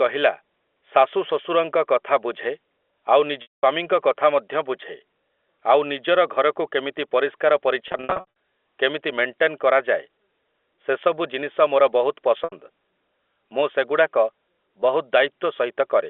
କହିଲା, "ଶାଶୁ ଶ୍ୱଶୁରଙ୍କର କଥା ବୁଝେ, ଆଉ ନିଜ ସ୍ୱାମୀଙ୍କ କଥା ମଧ୍ୟ ବୁଝେ, ଆଉ ନିଜର ଘରକୁ କେମିତି ପରିଷ୍କାର ପରିଚ୍ଛନ୍ନ, କେମିତି ମେଣ୍ଟେନ୍ କରାଯାଏ ସେସବୁ ଜିନିଷ ମୋର ବହୁତ ପସନ୍ଦ, ମୁଁ ସେଗୁଡ଼ାକ ବହୁତ ଦାୟିତ୍ୱ ସହିତ କରେ" ।